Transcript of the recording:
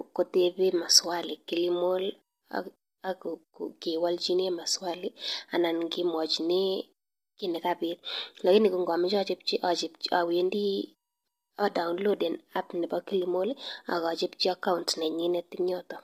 kotepen maswali ak kiwalchini maswali anan kiamwochi tuguk che kapit.